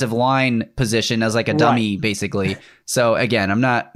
line position as like a right. dummy, basically. So again, I'm not